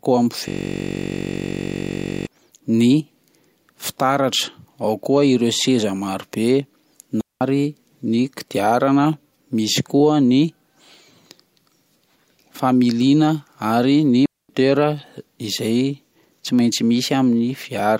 amin'ny ny fitaratra ao koa ireo seza maro be, na ary ny kidarana Misy koa ny familiana ary ny môtera izay tsy maintsy misy amin'ny fiara.